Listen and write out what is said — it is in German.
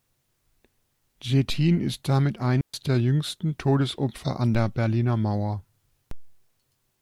Çetin ist damit eines der jüngsten Todesopfer an der Berliner Mauer.